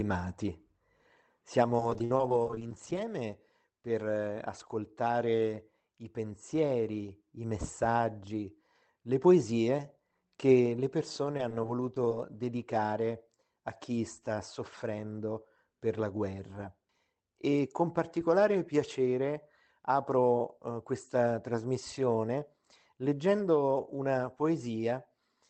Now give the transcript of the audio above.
Climati. Siamo di nuovo insieme per eh, ascoltare i pensieri, i messaggi, le poesie che le persone hanno voluto dedicare a chi sta soffrendo per la guerra. E con particolare piacere apro eh, questa trasmissione leggendo una poesia